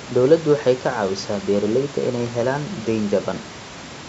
Dawladdu waxay ka caawisaa beeralayda inay helaan deyn jaban.